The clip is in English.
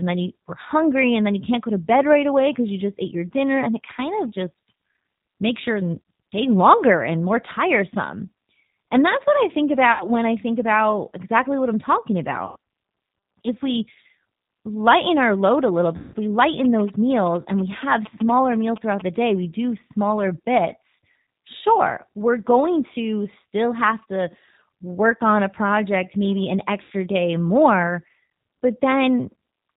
and then you were hungry and then you can't go to bed right away because you just ate your dinner. And it kind of just makes your day longer and more tiresome. And that's what I think about when I think about exactly what I'm talking about. If we lighten our load a little bit, we lighten those meals and we have smaller meals throughout the day, we do smaller bits, sure, we're going to still have to work on a project maybe an extra day more. But then